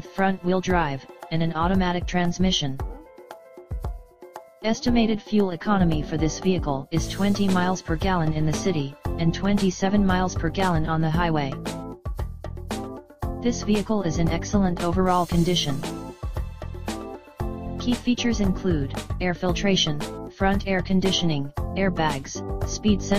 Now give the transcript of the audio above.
front-wheel drive, and an automatic transmission. Estimated fuel economy for this vehicle is 20 miles per gallon in the city, and 27 miles per gallon on the highway. This vehicle is in excellent overall condition. Key features include, air filtration, front air conditioning, airbags, speed-sensitive